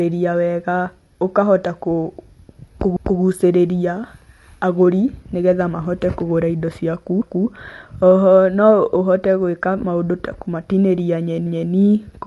wega ũkahota kũgucĩrĩria agũri nĩgetha mahote kũgũra indo ciaku, oho ũhote gwĩka maũndũ ta kũmatinĩria nyeni